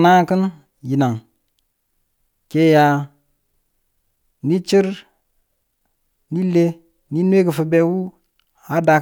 nanang kin, yinang ke niya ni chir, le ni nwe kifibe wu a